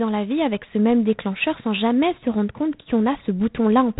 dans la vie avec ce même déclencheur sans jamais se rendre compte qu'on a ce bouton-là en